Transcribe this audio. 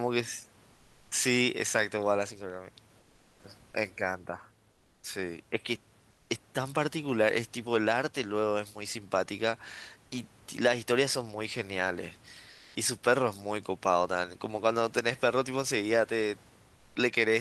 que es- sí, exacto, Wallace y Gromit. Me encanta. Sí, es que es tan particular, es tipo el arte luego es muy simpática y t- las historias son muy geniales y su perro es muy copado también, como cuando tenés perro tipo enseguida te le querés